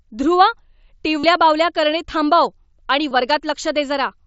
ध्रुव, टिवल्या बावल्या करणे थांबव आणि वर्गात लक्ष दे जरा!